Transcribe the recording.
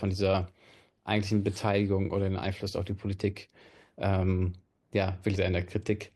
von dieser eigentlichen Beteiligung oder den Einfluss auf die Politik ähm, ja, wirklich sehr in der Kritik,